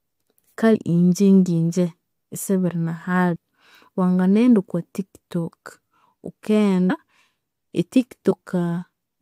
kale inje nginje isibirinahali, wanginaghenda okwa Tiktok. Ghukaghenda, etiktok